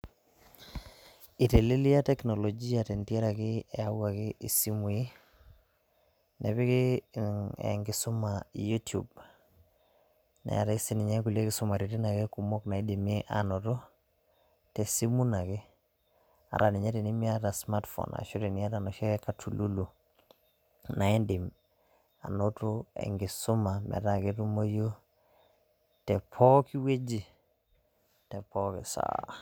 Elelia teknolojia tendiaraki neyawuaki esimuii nepiki enkisuma yutub neatea ake sininche engulie kisumareten kumok naidimie aanoto tesimu ino ake, ata ninye tenimiata smart phone ata ninye teniata enoshiake katululu. Naa iidim anoto enkisuma metaa ketumoyu tepook wueji te pooki saa.